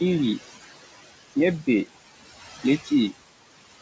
nyiri, nyebbe, litti,